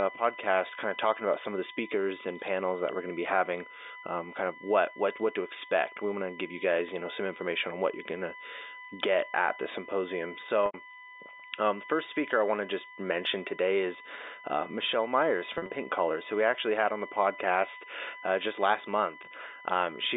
uh, podcast, kind of talking about some of the speakers and panels that we're going to be having, um, kind of what what what to expect. We want to give you guys, you know, some information on what you're going to get at the symposium. So um, the first speaker I want to just mention today is uh, Michelle Myers from Pink Collars, who we actually had on the podcast uh, just last month. Um,